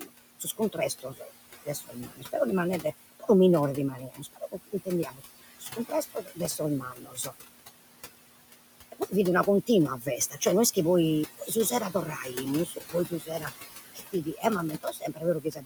sos cuntrestos de sos mannos, però rimanende pru minores rimaniamus, però intendiamus sos cuntrestos de sos mannos, e poi fit una continua festa, cioè no est chi poi, poi su sera torraimus, poi su sera, eo m'ammento sempre chi sa